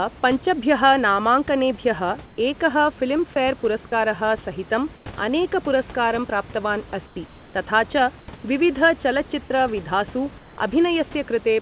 पञ्चभ्यः नामाङ्कनेभ्यः एकः फिल्मफेयरपुरस्कारः सहितं अनेकपुरस्कारं प्राप्तवान् अस्ति तथा च विविधचलच्चित्रविधासु अभिनयस्य कृते